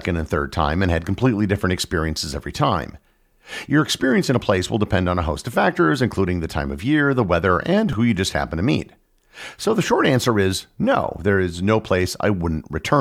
and third time and had completely different experiences every time. Your experience in a place will depend on a host of factors, including the time of year, the weather, and who you just happen to meet. So the short answer is no, there is no place I wouldn't return